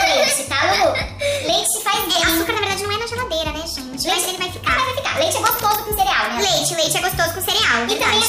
de leite, tá, Lu? Leite faz é, bem. É, açúcar, na verdade, não é na geladeira, né, gente? Leite... Mas ele vai ficar. Mas vai ficar. Leite é gostoso com cereal, né? Leite, leite é gostoso com cereal. E também,